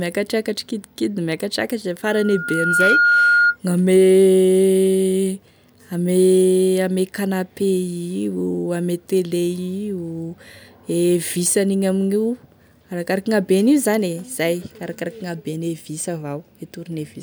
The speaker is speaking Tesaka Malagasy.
miakatrakatry kidikidy miakatrakatry, da farane be amin'izay, de ame ame ame canapé io, ame télé io, e visy haniny amin'io, arakaraky gna'abeny io zany e, arakaraky gn'abeny e visy avao gne tornevisy.